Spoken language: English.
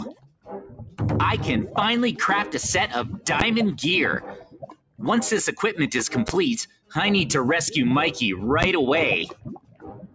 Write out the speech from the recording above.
I can finally craft a set of diamond gear. Once this equipment is complete, I need to rescue Mikey right away.